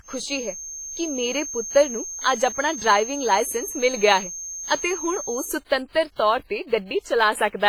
ਖੁਸ਼ੀ ਹੈ ਕੀ ਮੇਰੇ ਪੁੱਤਰ ਨੂੰ ਅੱਜ ਆਪਣਾ ਡਰਾਈਵਿੰਗ ਲਾਇਸੈਂਸ ਮਿਲ ਗਿਆ ਹੈ ਅਤੇ ਹੁਣ ਉਹ ਸੁਤੰਤਰ ਤੌਰ 'ਤੇ ਗੱਡੀ ਚੱਲਾ ਸਕਦਾ